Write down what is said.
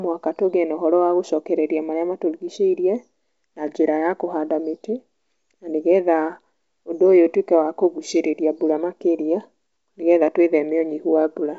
mũhaka tũgĩe na ũhoro wa gũcokereria marĩa matũrigĩcĩirie na njĩra ya kũhanda mĩtĩ na nĩgetha ũndũ ũyũ ũtũĩke wa kũgũcĩrĩria mbura makĩria nĩgetha twĩtheme ũnyihu wa mbura.